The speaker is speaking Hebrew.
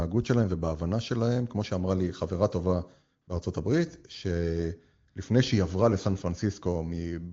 שלהם ובהבנה שלהם, כמו שאמרה לי חברה טובה בארצות הברית, שלפני שהיא עברה לסן פרנסיסקו